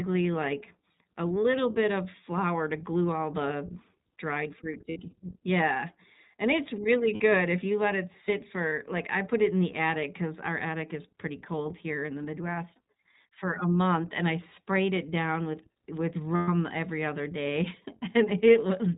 basically like a little bit of flour to glue all the dried fruit together. Yeah. And it's really good if you let it sit for like I put it in the attic because our attic is pretty cold here in the Midwest for a month and I sprayed it down with with rum every other day and it was